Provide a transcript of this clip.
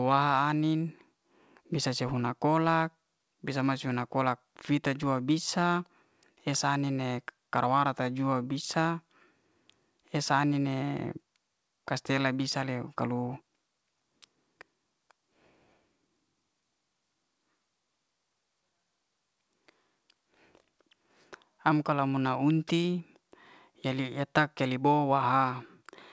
Kalo'waha anin be sa sehuna kolak be sa jua fita jua bisa esa anin e kara'wara ta jua bisa esa anin ne kastela bisa leu kalu. am kalu muna unti yali et'ak keli bo wa'ha.